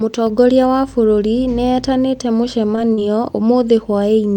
Mũtongoria wa bũrũri nĩ etanĩte mũcemanio ũmũthĩ hwaĩinĩ.